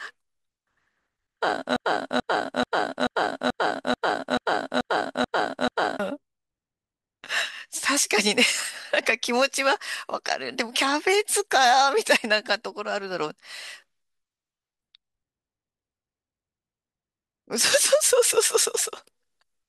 まあ、ん。確かにね、なんか気持ちはわかる。でもキャベツか、みたいなところあるだろう。そうそうそうそうそうそう。